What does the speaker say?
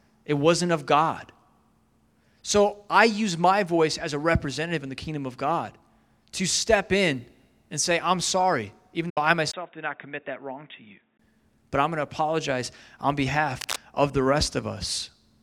it wasn't of God. So I use my voice as a representative in the kingdom of God to step in and say, I'm sorry, even though I myself did not commit that wrong to you but I'm going to apologize on behalf of the rest of us.